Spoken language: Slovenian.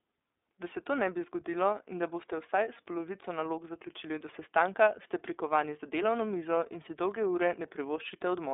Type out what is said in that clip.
Da se to ne bi zgodilo in da boste vsaj s polovico nalog zaključili do sestanka, ste prikovani za delavno mizo in si dolge ure ne privoščite